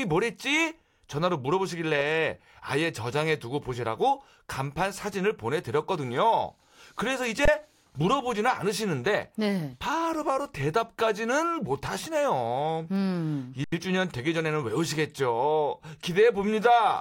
뭐랬지? 전화로 물어보시길래 아예 저장해 두고 보시라고 간판 사진을 보내드렸거든요. 그래서 이제 물어보지는 않으시는데 네. 바로바로 대답까지는 못 하시네요. 음. 1주년 되기 전에는 외우시겠죠. 기대해 봅니다.